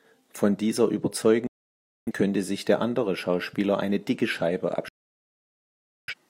Von dieser überzeugenden könnte sich der andere Schauspieler eine dicke Scheibe